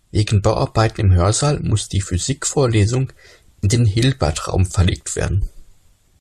Wegen Bauarbeiten im Hörsaal muss die Physikvorlesung in den Hilbertraum verlegt werden.